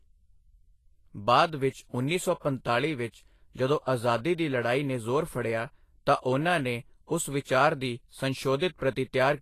ਬਾਅਦ ਵਿੱਚ ਉੱਨੀ ਸੌ ਪੰਤਾਲੀ ਵਿੱਚ ਜਦੋਂ ਅਜ਼ਾਦੀ ਦੀ ਲੜਾਈ ਨੇ ਜ਼ੋਰ ਫੜਿਆ ਤਾਂ ਉਨ੍ਹਾਂ ਨੇ, ਉਸ ਵਿਚਾਰ ਦੀ ਸੰਸ਼ੋਧਿਤ ਪ੍ਰਤੀ ਤਿਆਰ